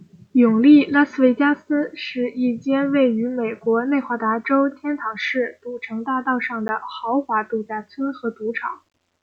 永利拉斯维加斯是一间位于美国内华达州天堂市赌城大道上的豪华度假村和赌场。